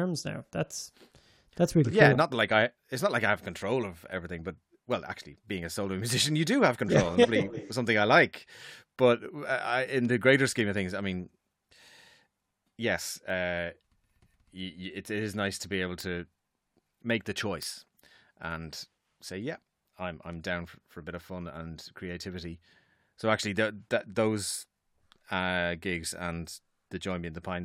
now. That's that's really yeah. Cool. Not like I. It's not like I have control of everything, but well, actually, being a solo musician, you do have control. and that's probably something I like. But uh, I, in the greater scheme of things, I mean, yes, uh, y- y- it, it is nice to be able to make the choice and say, yeah, I'm I'm down for, for a bit of fun and creativity. So actually, that that those uh, gigs and the Join Me in the Pine